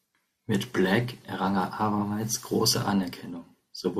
Mit "Black" errang er abermals große Anerkennung, sowohl